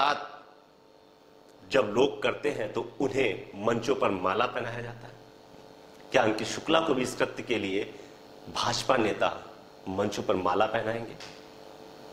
साथ जब लोग करते हैं तो उन्हें मंचों पर माला पहनाया जाता है क्या अंकित शुक्ला को भी इस कृत्य के लिए भाजपा नेता मंचों पर माला पहनाएंगे